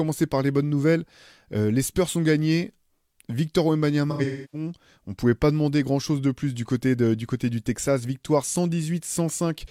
commencer par les bonnes nouvelles. les Spurs ont gagné, Victor Wembanyama été bon. On ne pouvait pas demander grand-chose de plus du côté, du côté du Texas. Victoire 118-105